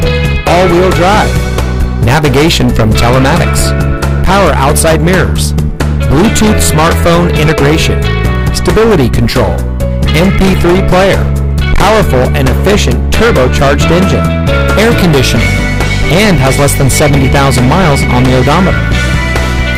all-wheel drive, navigation from telematics, power outside mirrors, Bluetooth smartphone integration, stability control, MP3 player, powerful and efficient turbocharged engine, air conditioning, and has less than 70,000 miles on the odometer.